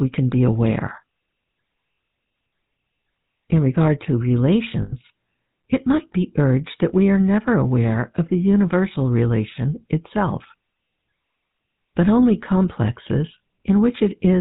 we can be aware. In regard to relations, it might be urged that we are never aware of the universal relation itself, but only complexes in which it is